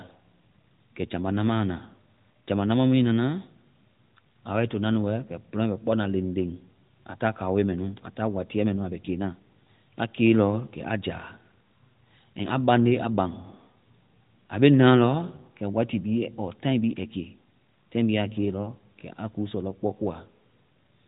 Kɛ jamba namaa na. Jamba nana mui nana, aa wai tona nu wɛ kɛ plɔŋ bè kpona len len. Aa ta kaoe mɛ nu. Aa ta watiɛ mɛ nu a bɛ ke na. A ke lɔ, kɛ aa ja. And a bande, aa baŋ. Aa be na lɔ kɛ wati bi ɔɔ táai bi ai ke. Táai bi aa ke lɔ, kɛ aa kuusɔ lɔ kpɔ koa.